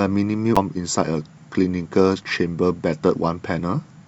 a mini mu inside a cylindrical chamber battered one panel